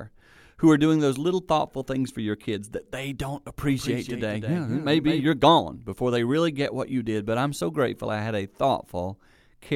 who are doing those little thoughtful things for your kids that they don't appreciate today. Yeah, maybe you're gone before they really get what you did, but I'm so grateful I had a thoughtful,